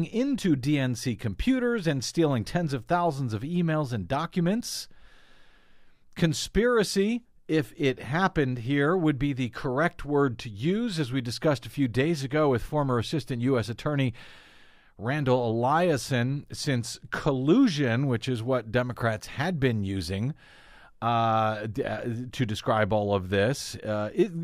into DNC computers and stealing tens of thousands of emails and documents. Conspiracy, if it happened here, would be the correct word to use, as we discussed a few days ago with former Assistant U.S. Attorney Randall Eliason, since collusion, which is what Democrats had been using, uh, uh, to describe all of this. Uh, it,